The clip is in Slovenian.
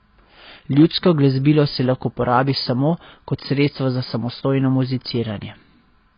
Ljudsko glasbilo se lahko uporabi samo kot sredstvo za samostojno muziciranje.